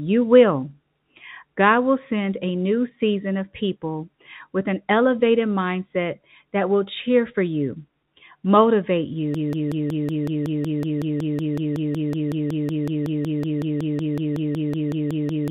you will. God will send a new season of people with an elevated mindset that will cheer for you, motivate you,